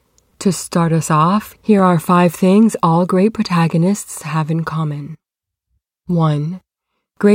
To start us off, here are five things all great protagonists have in common. 1. Great